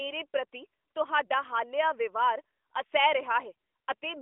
ਮੇਰੇ ਪ੍ਰਤੀ ਤੁਹਾਡਾ ਹਾਲੀਆ ਵਿਵਹਾਰ ਅਸਹਿ ਰਿਹਾ ਹੈ ਅਤੇ